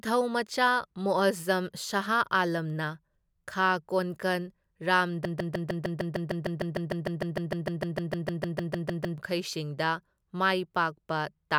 ꯅꯤꯡꯊꯧꯃꯆꯥ ꯃꯨꯑꯖꯖꯝ ꯁꯥꯍ ꯑꯥꯂꯝ ꯅ ꯈꯥ ꯀꯣꯟꯀꯟ, ꯔꯥꯝꯗꯥꯔꯥ ꯂꯝꯈꯩꯁꯤꯡꯗ ꯃꯥꯏꯄꯥꯛꯄ